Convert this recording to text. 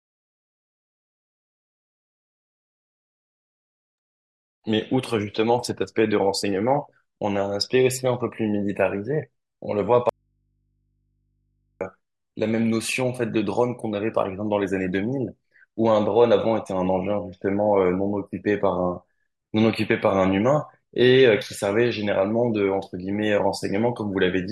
Mais outre justement cet aspect de renseignement, on a un aspect aussi un peu plus militarisé. On le voit par euh, la même notion en fait de drone qu'on avait par exemple dans les années 2000, où un drone avant était un engin justement euh, non occupé par un non occupé par un humain et euh, qui servait généralement de entre guillemets renseignement comme vous l'avez